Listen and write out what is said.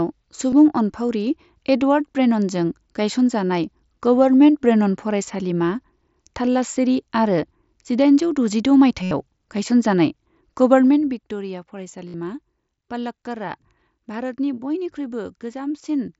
सुबुं अनफावरि एडवार्ड ब्रेननजों गायसनजानाय गभर्नमेन्ट ब्रेनन फरायसालिमा, थालास्सेरी आरो जिदाइनजौ दजिद' मायथाइयाव गायसनजानाय गभर्नमेन्ट भिक्ट'रिया फरायसालिमा, पलक्कड़आ, भारतनि बयनिख्रुयबो गोजामसिन